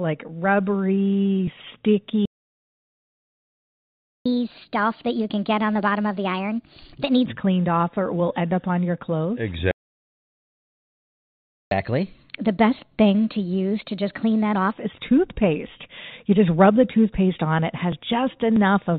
like rubbery sticky stuff that you can get on the bottom of the iron that needs mm-hmm. cleaned off or it will end up on your clothes. Exactly the best thing to use to just clean that off is toothpaste. You just rub the toothpaste on. It has just enough of